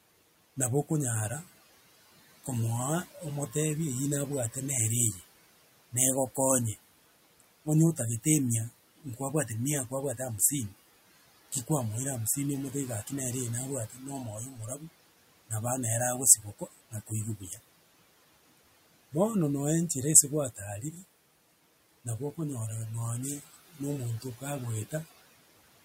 nabo okonyara komoa omotebi eywo nabwate nere eye, nengokonye? Onye otagete emia nkwabwate mia, kwabwate hamsini, ki kwamoire hamsini omotebi gaki nere eye nabwate na omoyo omorabu, nabo nere agosiboka na koigwa buya. Bono nonya enchera ase gwatarire, nabo okonyora nonye na omonto kagoeta